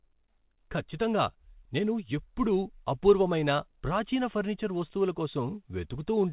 ఖచ్చితంగా! నేను ఎప్పుడూ అపూర్వమైన, ప్రాచీన ఫర్నిచర్ వస్తువుల కోసం వెతుకుతూ